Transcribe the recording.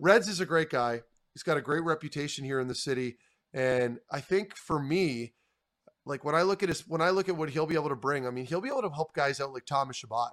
Reds is a great guy. He's got a great reputation here in the city, and I think for me. Like when I look at his, when I look at what he'll be able to bring, I mean, he'll be able to help guys out like Thomas Chabot.